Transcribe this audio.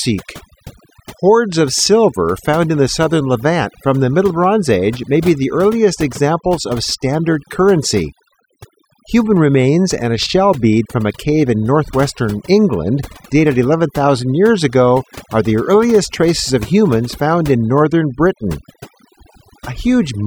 Hoards of silver found in the southern Levant from the Middle Bronze Age may be the earliest examples of standard currency. Human remains and a shell bead from a cave in northwestern England, dated 11,000 years ago, are the earliest traces of humans found in northern Britain. A huge